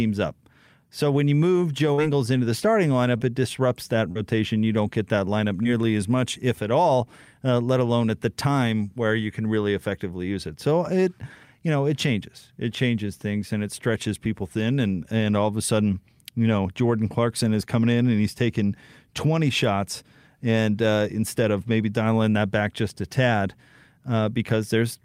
teams up. So when you move Joe Ingles into the starting lineup, it disrupts that rotation. You don't get that lineup nearly as much, if at all, uh, let alone at the time where you can really effectively use it. So it, you know, it changes. It changes things and it stretches people thin, and and all of a sudden you know, Jordan Clarkson is coming in and he's taking 20 shots, and uh, instead of maybe dialing that back just a tad, uh, because there's